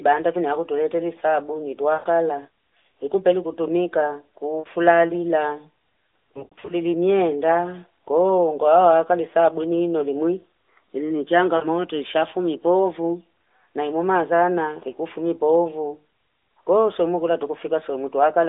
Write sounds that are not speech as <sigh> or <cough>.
banda vina ya kutulete li sabuni, ituwakala. Hiku peli kutumika, kufula lila, <noise> mkufuli li mienda. Koo, mkua wakali sabuni ino li mwi. Hili nijanga moto, ishafu mipovu. Naimu mazana, kikufu mipovu. Koo, soe mwi kulatu kufika, soe mwi ituwakala.